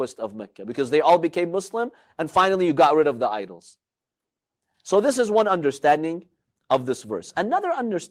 of Mecca because they all became Muslim and finally you got rid of the idols. So this is one understanding of this verse. Another